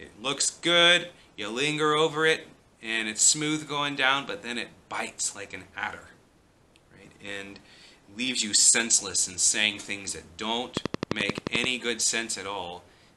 It looks good, you linger over it, and it's smooth going down, but then it bites like an adder. Right? And leaves you senseless and saying things that don't make any good sense at all,